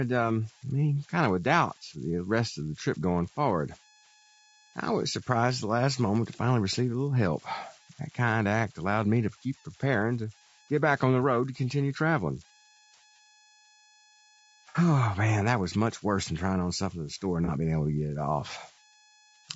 um, me kind of with doubts the rest of the trip going forward. I was surprised the last moment to finally receive a little help. That kind act allowed me to keep preparing to get back on the road to continue traveling. Oh man, that was much worse than trying on something at the store and not being able to get it off.